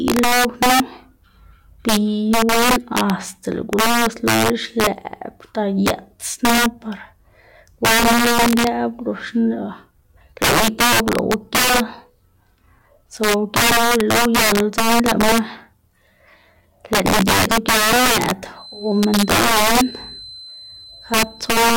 lo knu, ibiyu wen asta lëꞌ gunu uyuslola xlëꞌb asta yeꞌts xna par wen wen ilëꞌb loxna lëꞌ lëꞌwu idoꞌb, lëꞌwu gial, sobu gialo uyelo uyalo dzekna lëꞌma, lëꞌná idedu gia mëꞌd o minndoꞌ win kad tson